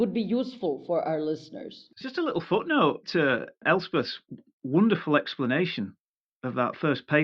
would be useful for our listeners. Just a little footnote to Elspeth's wonderful explanation of that first